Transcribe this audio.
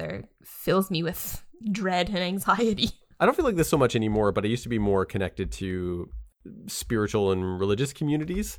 fills me with dread and anxiety. I don't feel like this so much anymore, but I used to be more connected to spiritual and religious communities,